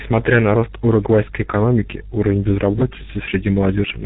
Несмотря на рост уругвайской экономики, уровень безработицы среди молодежи